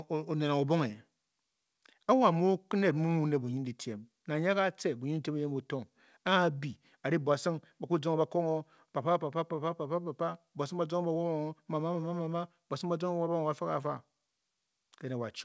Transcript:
oned nang obonghe. Ke wo amuu oned mu, muu ne bunyindyitiem, nang nyìa ge-a-tce bunyin-ditiem eyen bu tong, a a bii, a-ri buasing ba-kwu zonghe ba kong o papa papa papa papa buasing ba zonghe ba won ghe o mama, mama, mama, buasing ba-zonghe ba-wab o, ba-fa ga fa, ke na wo achi